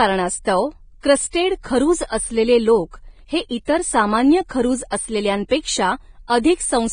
कारणास्तव क्रस्टेड खरुज असलेले लोक हे इतर सामान्य खरुज असलेल्यांपेक्षा अधिक